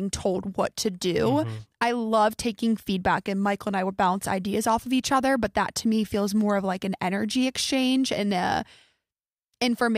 told what to do. Mm-hmm. I love taking feedback, and Michael and I would bounce ideas off of each other, but that to me feels more of like an energy exchange and a information